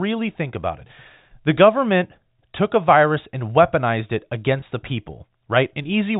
really think about it. The government took a virus and weaponized it against the people, right? An easy